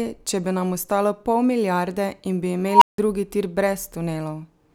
če bi nam ostalo pol milijarde in bi imeli drugi tir brez tunelov?